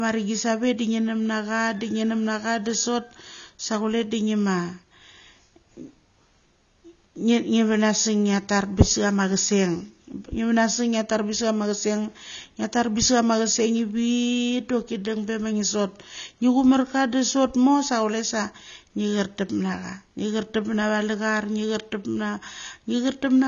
rengi save de ngi nemnacha, de ngi nemnachada sot sa chule de ngima nge venasang ngia tar bese chama chaseng. Nge venasang ngia tar peth kama chaseng ngia tarpeth kama chaseng chiviv doki dung bechia ngi sot. Nge chomar ka da sot mo sa chule sa nge chartep mit nacha, ngi chartep, na valiar, nge chartep ma, ngi chartep